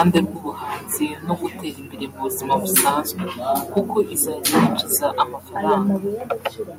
rw’ubuhanzi no gutera imbere mu buzima busanzwe kuko izajya yinjiza amafaranga